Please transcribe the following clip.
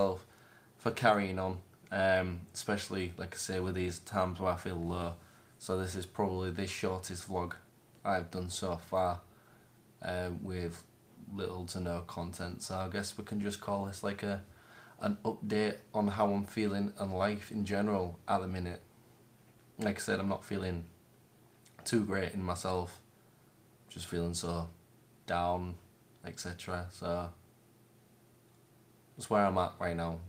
myself for carrying on, um, especially, like I say, with these times where I feel low. So this is probably the shortest vlog I've done so far uh, with little to no content. So I guess we can just call this like a an update on how I'm feeling and life in general at the minute like I said, I'm not feeling too great in myself. just feeling so down, etc. So that's where I'm at right now.